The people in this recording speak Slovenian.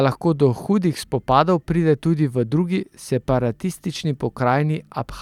lahko do hudih spopadov pride tudi v drugi separatistični pokrajini